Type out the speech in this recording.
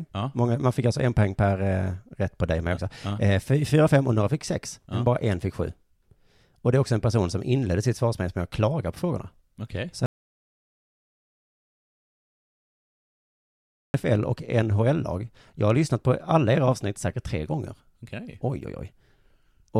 Ja. Många, man fick alltså en poäng per eh, rätt på dig med också. Ja. Eh, fyra, fem och några fick sex. Men bara en fick sju. Och det är också en person som inledde sitt svarsmedel med att klaga på frågorna. Okay. Så NFL och NHL-lag. Jag har lyssnat på alla era avsnitt säkert tre gånger. Okay. Oj, oj, oj. Och